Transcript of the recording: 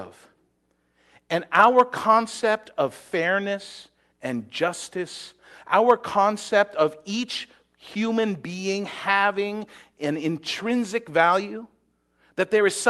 love. And our concept of fairness and justice, our concept of each human being having an intrinsic value, that there is